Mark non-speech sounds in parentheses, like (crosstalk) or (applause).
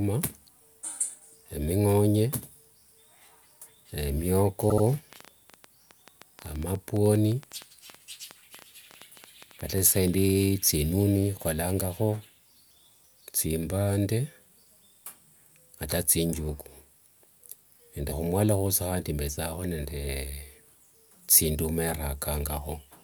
eming'onye, (noise) emioko, amabuoni, kata isaindi tsinuni eholangaho, tsimbande, ata nzinjuku, nende humwalo huosi handi mbetsanga nende etsinduma rachangaho.